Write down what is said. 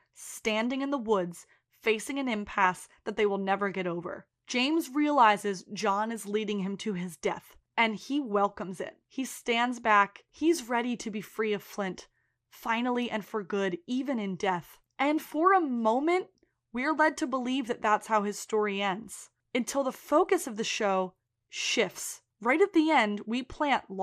standing in the woods facing an impasse that they will never get over. James realizes John is leading him to his death, and he welcomes it. He stands back, he's ready to be free of Flint, finally and for good, even in death. And for a moment, we're led to believe that that's how his story ends, until the focus of the show shifts. Right at the end, we plant